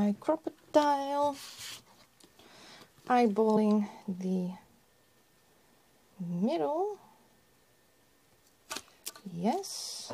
my crocodile eyeballing the middle. Yes,